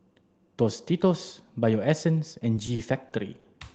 Tostitos Bio Essence and G Factory